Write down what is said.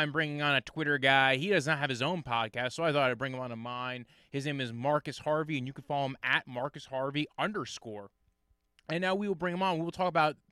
I'm bringing on a Twitter guy. He does not have his own podcast, so I thought I'd bring him on to mine. His name is Marcus Harvey, and you can follow him at Marcus Harvey underscore. And now we will bring him on. We will talk about